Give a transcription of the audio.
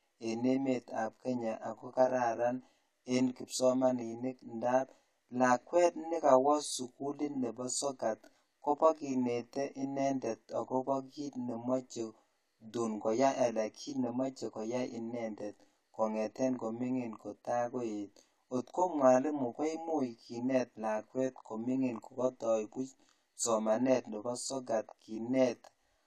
en emet ab Kenya ago kararan kipsomaninik ndap lakwet ne kawosugulit nebo sokat kobakinete inendet agobo kiit ne mochetun koyai anan kiit ne moche koyai inendet kongeten kominin agoi kotar koet akot ko mwalimu kineet lakwet ko mingin kogatoi somanet nebo sokat kinet